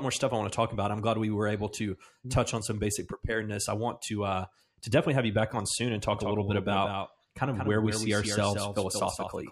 more stuff I want to talk about. I'm glad we were able to mm-hmm. touch on some basic preparedness. I want to uh to definitely have you back on soon and talk a little bit about kind of where we see ourselves philosophically